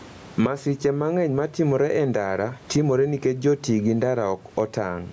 Masiche mang'eny matimore e ndara, timore nikech jotii gi ndara okotang'.